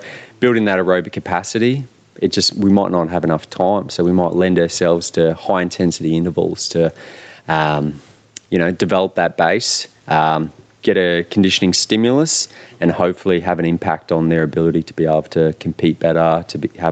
building that aerobic capacity, it just we might not have enough time, so we might lend ourselves to high intensity intervals to, um, you know, develop that base, um, get a conditioning stimulus, and hopefully have an impact on their ability to be able to compete better, to be, have